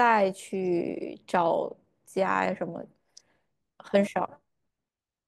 再去找家呀什么，很少，